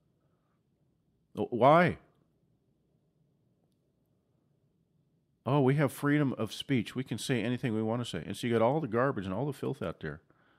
Why? oh, we have freedom of speech. We can say anything we want to say. And so you got all the garbage and all the filth out there.